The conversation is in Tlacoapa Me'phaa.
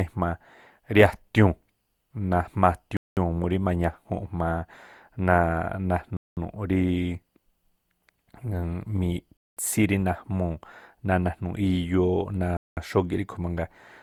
ejmaa, rí a̱tiuu̱n, najmaa a̱tiuu̱n murí mañajunꞌ jma̱a náa̱ najnu̱ꞌ ríí miꞌtsí rí najmuu̱, náa̱ najnu̱ꞌ iyooꞌ náa̱ xógíꞌ ríꞌkhu̱ mangaa.